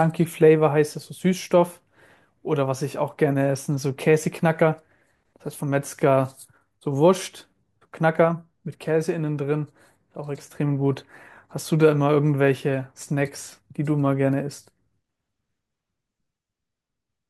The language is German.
Chunky Flavor, heißt das so Süßstoff. Oder was ich auch gerne esse, so Käseknacker. Das heißt vom Metzger so Wurst, so Knacker mit Käse innen drin. Ist auch extrem gut. Hast du da immer irgendwelche Snacks, die du mal gerne isst?